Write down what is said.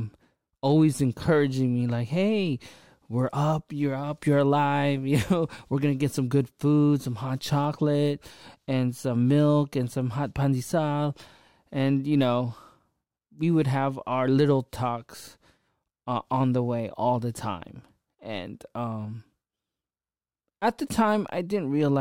always encouraging me like hey we're up, you're up, you're alive. You know, we're gonna get some good food, some hot chocolate, and some milk, and some hot pandisal, and you know, we would have our little talks uh, on the way all the time. And um, at the time, I didn't realize